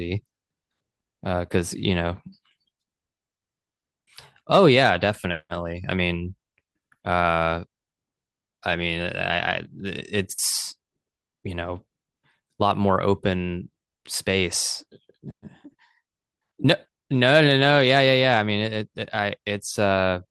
uh because you know, oh yeah, definitely. I mean, uh I mean, I, I it's you know a lot more open space. No, no, no, no. Yeah, yeah, yeah. I mean, it, it I it's uh